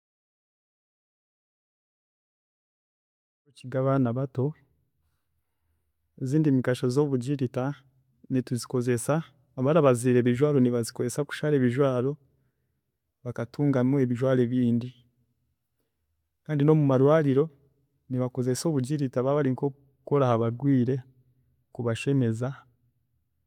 ebyaara noku nokumwa amashokye gabaana bato, ezindi migasho zobugirita, nitubukozesa abarabaziira ebijwaaro nibabukozesa kishara ebijwaaro bakatungamu ebijwaaro ebindi. Kandi nomumarwaariro, nibakozesa obugirita baaba bari nkokukora habarwiire kubashemeza,